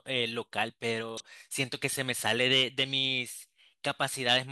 eh, local, pero siento que se me sale de, de mis capacidades